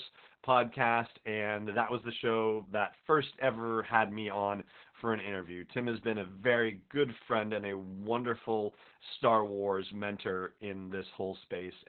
podcast. And that was the show that first ever had me on for an interview. Tim has been a very good friend and a wonderful Star Wars mentor in this whole space